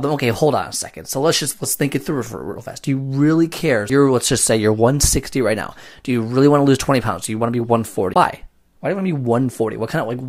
them, okay, hold on a second. So let's just let's think it through for real fast. Do you really care? So you're let's just say you're 160 right now. Do you really want to lose 20 pounds? Do you want to be 140? Why? Why do you want to be 140? What kind of like